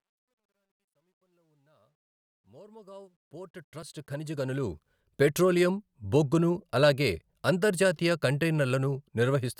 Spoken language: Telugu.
వాస్కో నగరానికి సమీపంలో ఉన్న మోర్ముగావ్ పోర్ట్ ట్రస్ట్ ఖనిజ గనులు, పెట్రోలియం, బొగ్గును అలాగే అంతర్జాతీయ కంటైనర్లను నిర్వహిస్తుంది.